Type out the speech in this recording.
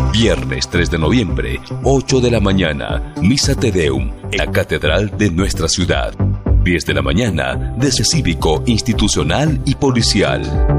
Viernes 3 de noviembre, 8 de la mañana, Misa Tedeum la Catedral de nuestra ciudad. 10 de la mañana, desfile cívico, institucional y policial.